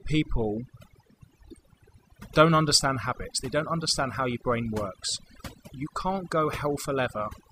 people don't understand habits they don't understand how your brain works you can't go hell for leather